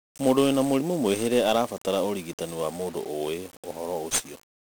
mũndũ wina mũrimũ mwĩhĩre arabatara ũrigitani wa mũndũ ũi ũhoro ũcio.